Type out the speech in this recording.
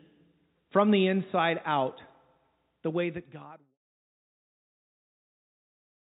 from the inside out the way that God wants us to be.